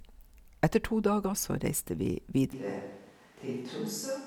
Etter to dager så reiste vi videre til Tromsø.